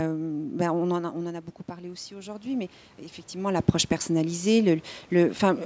euh, ben, on, en a, beaucoup parlé aussi aujourd'hui, mais effectivement l'approche personnalisée.